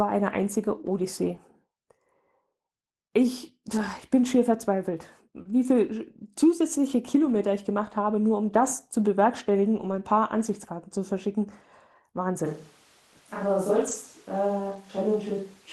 war eine einzige Odyssee. Ich, ich bin schier verzweifelt. Wie viele zusätzliche Kilometer ich gemacht habe, nur um das zu bewerkstelligen, um ein paar Ansichtskarten zu verschicken. Wahnsinn. Aber soll's äh, Challenge Challenge